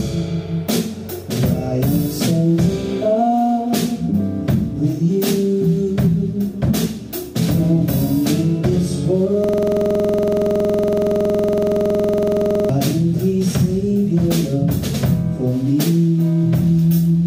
please save your love for me